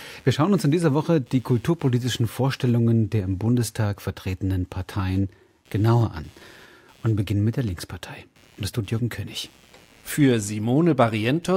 Wir schauen uns in dieser Woche die kulturpolitischen Vorstellungen der im Bundestag vertretenen Parteien genauer an und beginnen mit der Linkspartei. Und das tut Jürgen König. Für Simone Barrientos,